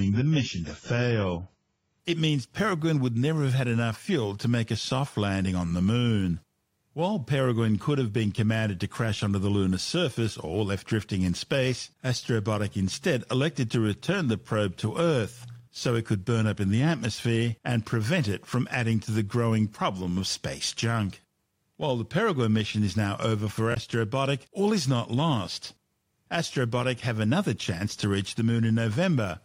the mission to fail. It means Peregrine would never have had enough fuel to make a soft landing on the moon. While Peregrine could have been commanded to crash onto the lunar surface or left drifting in space, Astrobotic instead elected to return the probe to Earth, so it could burn up in the atmosphere and prevent it from adding to the growing problem of space junk. While the Peregrine mission is now over for Astrobotic, all is not lost. Astrobotic have another chance to reach the moon in November